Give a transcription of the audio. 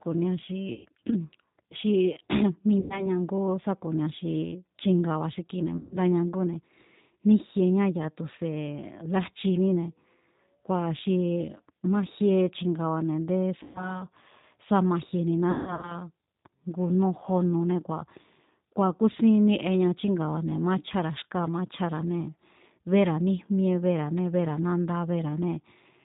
ku̱nia xi úmj xi únmj, mindáña ngú sá ku̱nia xi chi̱nga̱ba̱ xi kine̱ mindaña ngúne̱ níjieñá ya̱a tu̱se̱ lájchiníne̱ kua̱ xi majie chi̱nga̱ba̱ne̱ a̱ndé sá majieniná sá ngu nú jó nuné kua̱, kua̱ kúsin ní'eña chínga̱ba̱ne̱ maáchjára̱a xkáa̱ maáchjara̱ánée̱ béra̱a níjmíebéra̱ané bera̱a nándá béra̱anée̱